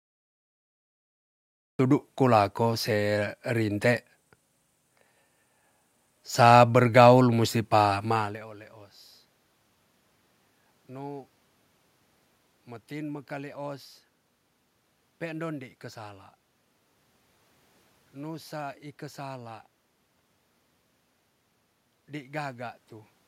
tudu ku lako serinte sa bergaul musi pa ma leo leos nu metin mekaleos pendon di kesala nusa ikesala di gaga